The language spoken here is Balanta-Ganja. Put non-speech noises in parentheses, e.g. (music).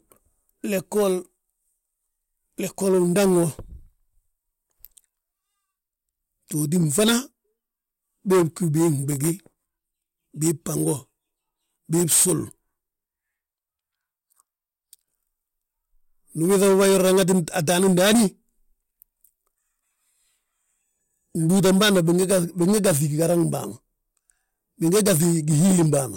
leggol, leggol undaŋ wo, btooti mfana bee bgíw bii fnɓigi, bii bango, bii bsul. Ndu ubiiŧa yoorna ŋati ataani ndaani, (noise) gbúutan bân, binge gaŧi garaŋn bàa ma, binge gaŧi gihiilin bàa ma.